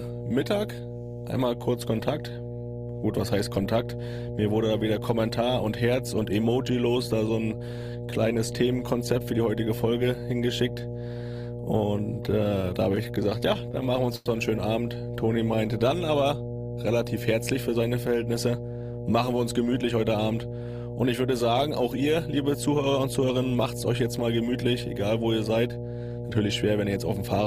Mittag einmal kurz Kontakt. Gut, was heißt Kontakt? Mir wurde da wieder Kommentar und Herz und Emoji los, da so ein kleines Themenkonzept für die heutige Folge hingeschickt. Und äh, da habe ich gesagt, ja, dann machen wir uns noch einen schönen Abend. Toni meinte dann aber relativ herzlich für seine Verhältnisse, machen wir uns gemütlich heute Abend. Und ich würde sagen, auch ihr, liebe Zuhörer und Zuhörerinnen, macht's euch jetzt mal gemütlich, egal wo ihr seid. Natürlich schwer, wenn ihr jetzt auf dem Fahrrad